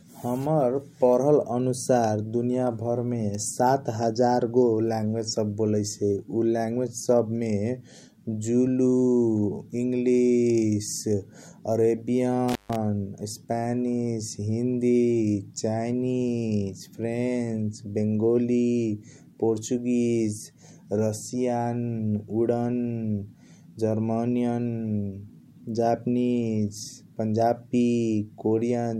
हमर परहल अनुसार दुनिया भरमे सात हजारगो लाङवेज सब बोलैसै ऊ लाङवेज सबमे Zulu English Arabian Spanish Hindi. Chinese French Bengali Portuguese Russian उड्न जरमनीयन जापनिज पन्जापि कोरियन